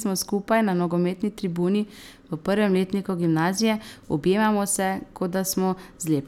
smo skupaj na nogometni tribuni v prvem letniku gimnazije, objemamo se, kot da smo